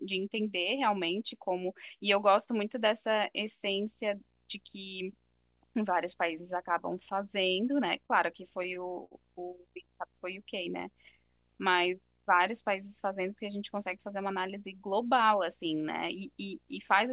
de entender realmente como. E eu gosto muito dessa essência de que vários países acabam fazendo, né? Claro que foi o, o foi o UK, né? mas vários países fazendo, porque a gente consegue fazer uma análise global, assim, né? E, e, e faz as pessoas